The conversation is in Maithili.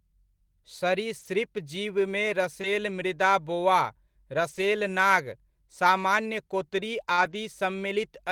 सरीसृप जीवमे रसेल मृदा बोआ, रसेल नाग, सामान्य कोतरी आदि सम्मिलित